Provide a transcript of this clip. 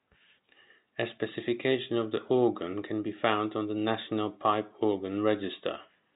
A specification of the organ can be found on the National Pipe Organ Register.